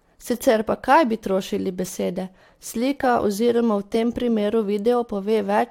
Sicer pa kaj bi trošili besede, slika oziroma v tem primeru video pove več